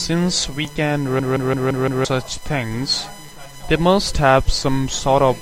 Since we can such things, they must have some sort of